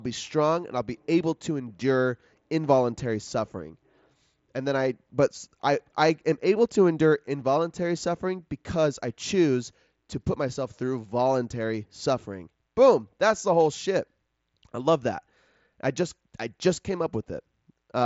be strong and I'll be able to endure involuntary suffering and then I but I I am able to endure involuntary suffering because I choose to put myself through voluntary suffering. Boom, that's the whole shit. I love that. I just I just came up with it.